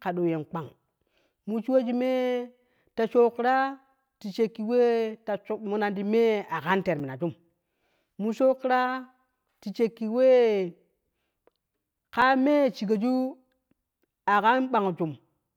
ko doo ye kpang mu shi yu. Ta sham kera ti shicki wee ta mu na ti mee a kan tee ti mina ju mo sham ti kora ti shai ki wee ka me shi go ju a kan gbonjuk